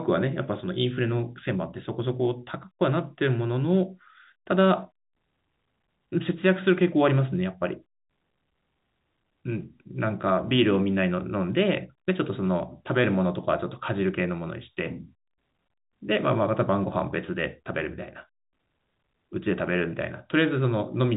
はね、やっぱそのインフレの線もあってそこそこ高くはなってるものの、ただ、節約する傾向はありますね、やっぱり。うん。なんか、ビールをみんなに飲飲んで、で、ちょっとその、食べるものとかはちょっとかじる系のものにして、で、まあまあ、また晩ご飯別で食べるみたいな。うちで食べるみたいな。とりあえずその、飲み